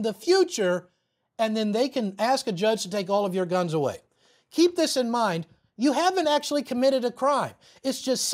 the future and then they can ask a judge to take all of your guns away. Keep this in mind. You haven't actually committed a crime. It's just